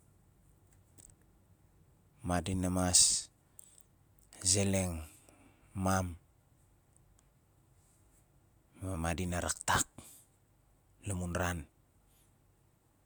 madina mas zeleng mam ma madina raktak la mun ran